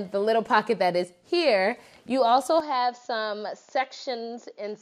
the little pocket that is here, you also have some sections inside